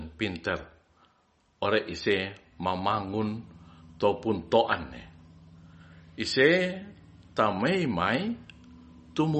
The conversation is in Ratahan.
pinter ore ise mamangun topun toan ne ise tamai mai